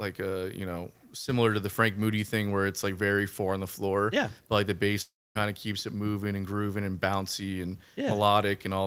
like a you know similar to the Frank Moody thing where it's like very four on the floor. Yeah. But like the bass kind of keeps it moving and grooving and bouncy and yeah. melodic and all